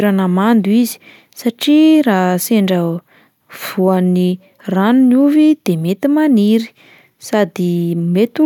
toerana mando izy satria raha sendra voan'ny rano ny ovy de mety maniry sady mety ho